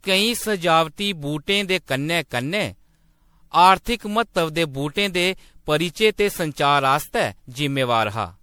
केईं सजावटी बूह्‌‌टें दे कन्नै-कन्नै आर्थिक म्हत्तव दे बूह्‌‌टें दे परिचे ते संचार आस्तै जिम्मेवार हा।